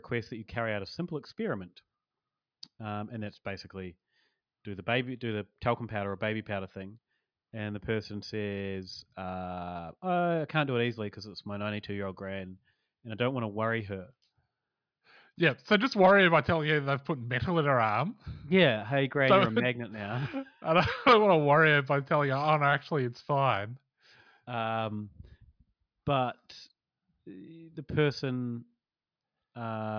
request that you carry out a simple experiment, um, and that's basically do the baby do the talcum powder or baby powder thing, and the person says uh, oh, I can't do it easily because it's my ninety two year old gran, and I don't want to worry her. Yeah, so just worry about telling you they've put metal in her arm. Yeah, hey, Gray, so, you're a magnet now. I don't, don't want to worry about telling you, oh, no, actually, it's fine. Um, but uh, the person um,